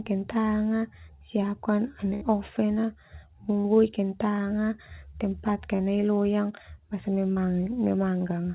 kentang ah, siapkan an oven ah, bumbui kentang ah, tempatkan ah nai loyang basa memanggang.